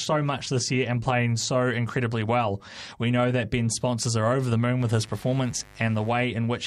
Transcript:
so much this year and playing so incredibly well. We know that Ben's sponsors are over the moon with his performance and the way in which